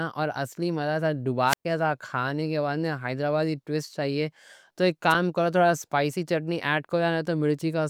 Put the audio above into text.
اور اصلی مزہ دبا کے کھاؤ۔ کھانے کے بعد اگر حیدرآبادی ٹوئسٹ چاہیے تو ایک کام کرو، تھوڑا سپائسی چٹنی ایڈ کر دینا، مرچی کا